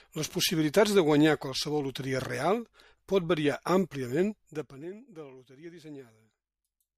Les possibilitats de guanyar qualsevol loteria real pot variar àmpliament depenent de la loteria dissenyada.